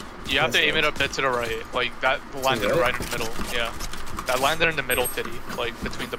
You have to aim it up bit to the right. Like, that landed right in the middle. Yeah. That landed in the middle titty. Like, between the